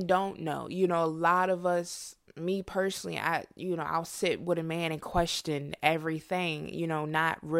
don't know you know a lot of us me personally i you know i'll sit with a man and question everything you know not